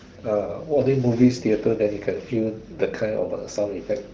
uh only movies theatres then you can feel the kind of a sound effect